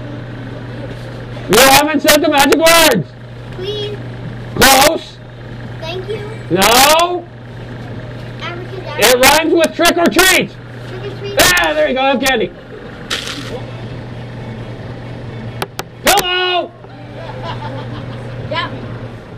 You haven't said the magic words. Please. Close. Thank you. No. It rhymes with trick or treat. Trick or treat. Ah, there you go. Have candy. Hello. Yeah.